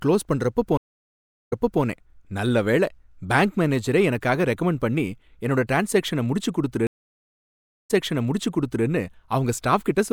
Close பண்றப்ப போனேன். நல்ல வேள! பேங்க் மேனேஜரே எனக்காக ரெகமன்ட் பண்ணி என்னோட ட்ரான்சாக்ஷன முடிச்சுக் குடுத்துருன்னு அவங்க ஸ்டாஃப் கிட்ட